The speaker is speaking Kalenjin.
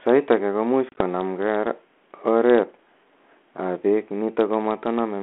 sait age komuuch konam kra oreet �ap bek nitok ko mataname